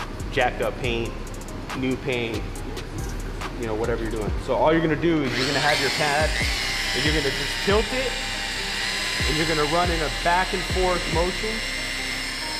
jacked up paint, new paint, you know, whatever you're doing. So all you're gonna do is you're gonna have your pad and you're gonna just tilt it and you're gonna run in a back and forth motion